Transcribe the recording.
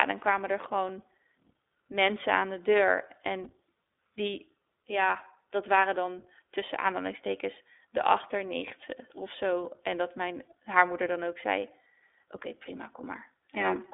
dan kwamen er gewoon mensen aan de deur. En die, ja, dat waren dan tussen aanhalingstekens de achternicht of zo. En dat mijn, haar moeder dan ook zei, oké prima, kom maar. En dan